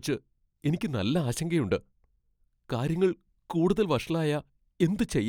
എനിക്ക് നല്ല ആശങ്കയുണ്ട്. കാര്യങ്ങൾ കൂടുതൽ വഷളായാ എന്ത് ചെയ്യാ